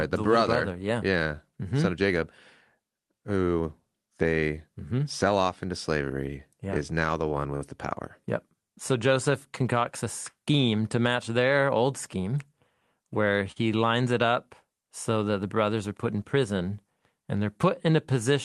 the, the, the brother, brother. Yeah, yeah, mm-hmm. son of Jacob, who they mm-hmm. sell off into slavery, is now the one with the power. Yep. So Joseph concocts a scheme to match their old scheme, where he lines it up so that the brothers are put in prison and they're put in a position